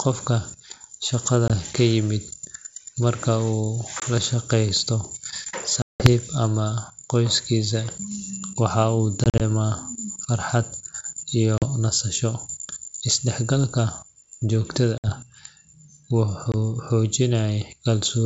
qofka shaqada ka yimid marka uu la sheekeysto saaxiib ama qoyskiisa, waxa uu dareemaa farxad iyo nasasho. Is-dhexgalka joogtada ah wuxuu xoojiyaa kalsoonida